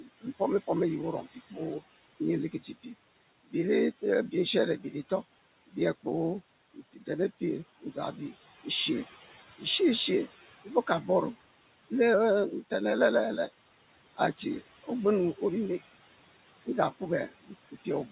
mpomi pom ayi wurour gpi kpoo nyi nrikichi-pie abi nri ku nshem lebi le-itoh mi bie kpoo ntem apie ndzang ebi enshe, nshe-she, bi bour kaboin le-nten le-he-le le'he'le, a'che ogbonu ori mi, ndzang akubo ehe mpua ogbenu,